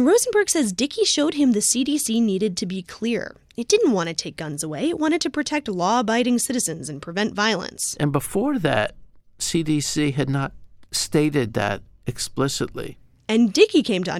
Rosenberg says Dickey showed him the CDC needed to be clear. It didn't want to take guns away, it wanted to protect law abiding citizens and prevent violence. And before that, CDC had not stated that explicitly. And Dickey came to